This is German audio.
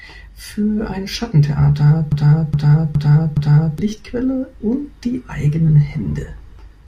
Für ein Schattentheater Lichtquelle und die eigenen Hände.